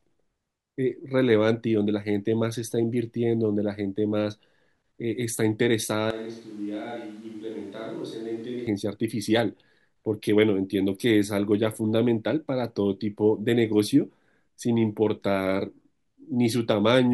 eh, relevante y donde la gente más está invirtiendo, donde la gente más eh, está interesada en estudiar y, y implementarlo, es en la inteligencia artificial, porque bueno, entiendo que es algo ya fundamental para todo tipo de negocio, sin importar ni su tamaño,